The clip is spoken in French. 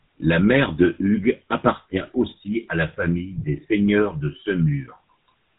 La mère de Hugues appartient aussi à la famille des seigneurs de Semur.